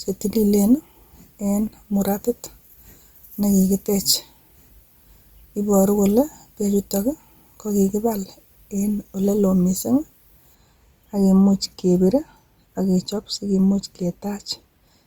chetileen en muratit, nekikitech. Ibooru kole ireyutok kokibaal en oleloo missing akimuch kebir ak kechob sikimuch ketach